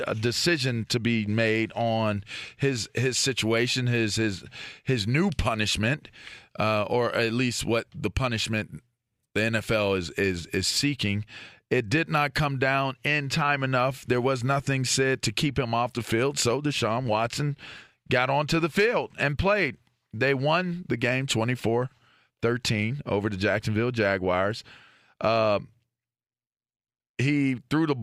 a decision to be made on his his situation, his his his new punishment, uh, or at least what the punishment the NFL is is is seeking. It did not come down in time enough. There was nothing said to keep him off the field, so Deshaun Watson got onto the field and played. They won the game 24 13 over the Jacksonville Jaguars. Uh, he threw the